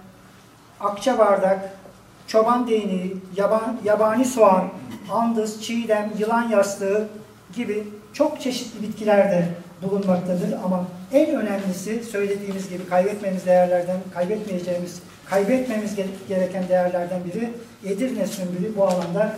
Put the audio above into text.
akça bardak, çoban değneği, yaban, yabani soğan, andız, çiğdem, yılan yastığı gibi çok çeşitli bitkiler de bulunmaktadır ama en önemlisi söylediğimiz gibi kaybetmemiz değerlerden, kaybetmeyeceğimiz, kaybetmemiz gereken değerlerden biri Edirne sümbülü bu alanda